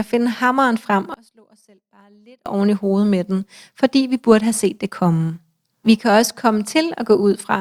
at finde hammeren frem og slå os selv bare lidt oven i hovedet med den, fordi vi burde have set det komme. Vi kan også komme til at gå ud fra,